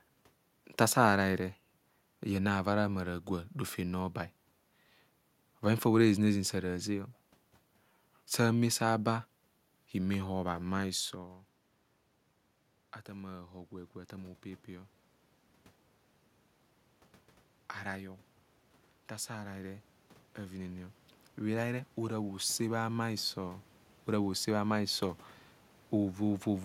Nta asa arai re, yen rava ra ra ragwang, rofem robai, bhoven fa bho ora heʒinaʒin sang haʒe o. Sa ame sa aba, hime hobhang bha hiso, athama hogue gwe, athama hopepe, arai ọ nta asa arai re, avinene o. Bhirai re orabbhose bha ame hiso.